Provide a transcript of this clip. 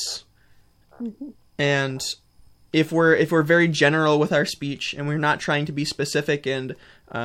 and if we're if we're very general with our speech and we're not trying to be specific and